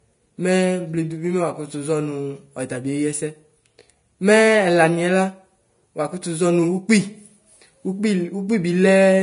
mɛ bledʋbi mɛ wakutu zɔnʋ ɔtabi eyi ɛsɛ, mɛ ɛlaniɛ la wakʋtʋ zɔnʋ ʋkpi, ʋkpibilɛ